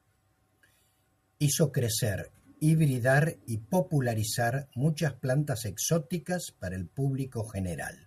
Hizo crecer, hibridar y popularizar muchas plantas exóticas para el público general.